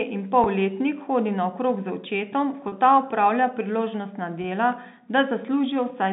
in pol letnik hodi naokrog z očetom, ko ta opravlja priložnostna dela, da zaslužijo vsaj